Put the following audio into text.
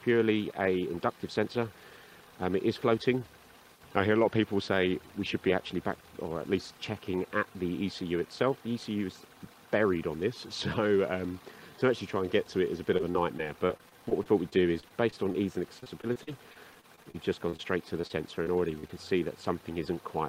purely a inductive sensor. Um, it is floating. I hear a lot of people say we should be actually back, or at least checking at the ECU itself. The ECU is buried on this, so um, to actually try and get to it is a bit of a nightmare, but what we thought we'd do is, based on ease and accessibility, we've just gone straight to the sensor and already we can see that something isn't quite